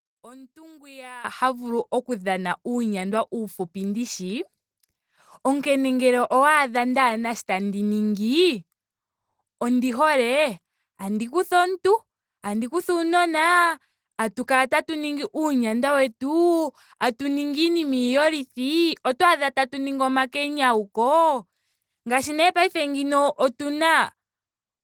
omuntu ngwiya ha vulu oku dhana uunyandwa uufupi ndishi. onkene ngele owaadha ndaahena shoka tandi ningi. ondi hole. tandi kutha omuntu, tandi kutha uunona. tatu kala tatu ningi uunyangwa wetu. tatu ningi iinima iiyolithi. oto adha tatu ningi omakenyauko. Ngaashi nee paife ngeyi otuna